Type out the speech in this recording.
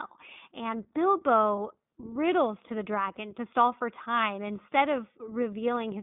and bilbo riddles to the dragon to stall for time instead of revealing his